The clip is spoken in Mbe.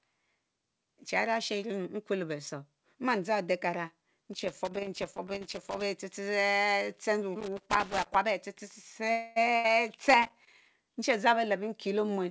chi Arashi arie-enong nkuelebésó, mma dzang odeh-kara nehe forrb ehh nehe forrb ehh tsertsertser wukpa ebue tser. tser mma dzang beleb nkiele omuen